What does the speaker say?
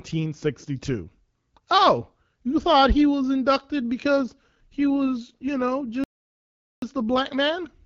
1962. Oh, you thought he was inducted because he was, you know, just just the black man?